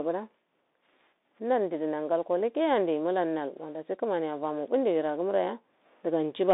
innal ndede da ngalko lekki yande dasi kumani abamo kunde bunray a duganjiba